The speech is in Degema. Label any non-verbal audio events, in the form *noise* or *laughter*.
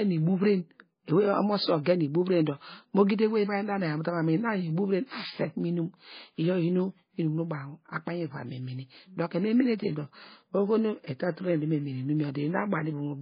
ibuvren *hesitation* omosi ogen ibuvren dor mu gidi ewey uvai da nu aya mu ta mamu inamu ibuvren asisekume inum iyor iyi nu inum baw akpainy wa yor me mene dor kem emene te dor oho nu eta tul te ba nu me mene inum yor dor inum nu abo banu ivom ubi